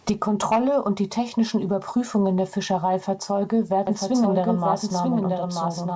Die Kontrolle und die technischen Überprüfungen der Fischereifahrzeuge werden zwingenderen Maßnahmen unterzogen.